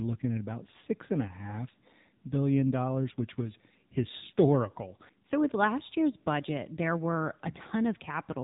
looking at about $6.5 billion, which was historical. So, with last year's budget, there were a ton of capital